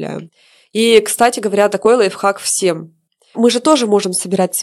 добавляю. И, кстати говоря, такой лайфхак всем. Мы же тоже можем собирать